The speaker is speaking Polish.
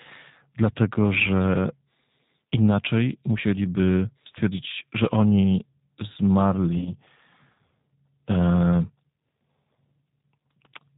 dlatego że inaczej musieliby stwierdzić, że oni zmarli e,